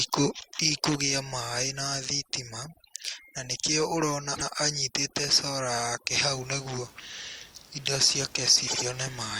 ikũgĩa maaĩ na thitima na nĩkĩo ũrona anyĩtĩte solar yake hau nĩguo indo ciake cione maaĩ.